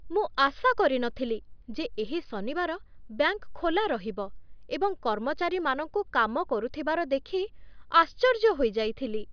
ମୁଁ ଆଶା କରିନଥିଲି ଯେ ଏହି ଶନିବାର ବ୍ୟାଙ୍କ ଖୋଲା ରହିବ ଏବଂ କର୍ମଚାରୀମାନଙ୍କୁ କାମ କରୁଥିବାର ଦେଖି ଆଶ୍ଚର୍ଯ୍ୟ ହୋଇଯାଇଥିଲି!